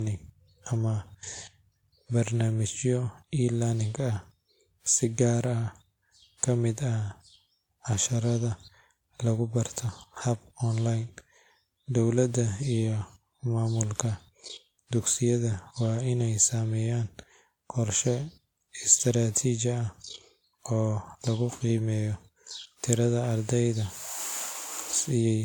learning ama barnaamijyo e-learning ah si qaar ka mid ah casharrada loogu barto hab online. Dowladda iyo maamulka dugsiyada waa inay sameeyaan qorshe istiraatiiji ah oo lagu qiimeeyo tirada ardayda